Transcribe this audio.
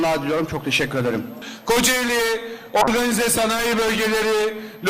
diliyorum. Çok teşekkür ederim. Kocaeli organize sanayi bölgeleri,